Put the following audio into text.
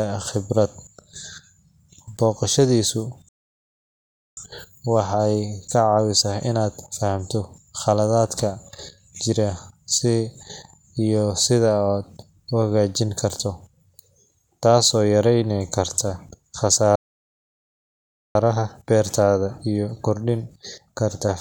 khibrad. Booqashadiisu waxay kaa caawisaa inaad fahanto khaladaadka jira iyo sida loo hagaajin karo, taasoo yareyn karta khasaaraha beertaada iyo kordhin karta